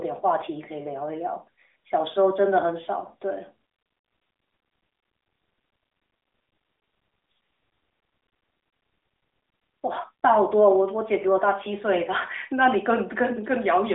点话题可以聊一聊，小时候真的很少，对。哇，大好多哦我我姐比我大七岁的，那你更更更遥远